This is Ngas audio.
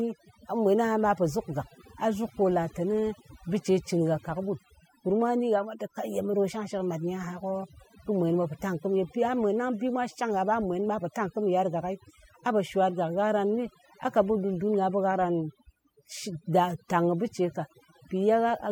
a mwen aha ɓe pò zuk gàk. A zuk ko làteni bɨ ce cɨn ngha ka kɨɓut. Gurm mwa ni gha, ɓe mwa tè kai, ye me ɗo shangshɨk mat nyɨ aha ko kɨ mwen ɓe pò tangkɨm me? Mpì gha mwen ɗang bi mwa shang gha ɓa mwen ɓa po tangkɨ kɨm ka yɨar gàk aiy. A pò shwar gàk. Gha karan ni, a ka ɓut dùn-dun ka ɓe gha karan shɨ, tang kɨ bɨ ce ka. Mpì ye gha,